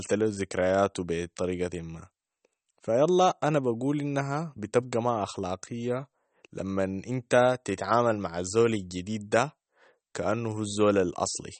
له ذكرياته بطريقة ما، فيلا انا بقول انها بتبقى ما اخلاقية لمن انت تتعامل مع الزول الجديد ده كانو هو الزول الاصلي